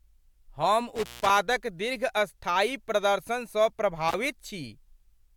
हम उत्पादक दीर्घस्थायी प्रदर्शनसँ प्रभावित छी।